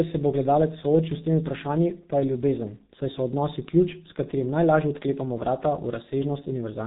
se bo gledalec soočil s temi vprašanji, pa je ljubezen, saj so odnosi ključ, s katerim najlažje odklepamo vrata v razsežnost univerzalnih